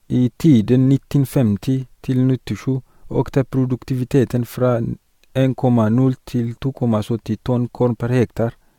I tiden 1950 -97 økte produktiviteten fra 1,0 til 2,70 tonn korn pr. hektar.